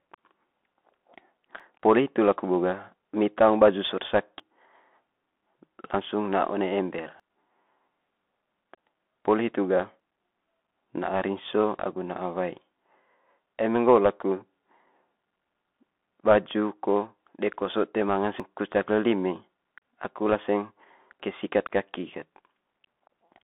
Poli hitu laku bo ga emi taong baju sot saki langsung na one ember, poli hitu gah na'a rinso agu na'a wae. Eme nggo laku baju ko deko sot toe ma nganseng kucak le lime aku laseng pake sikat kaki ket.